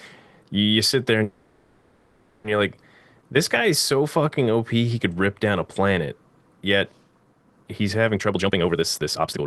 you, you sit there and you're like, this guy is so fucking OP he could rip down a planet. Yet he's having trouble jumping over this this obstacle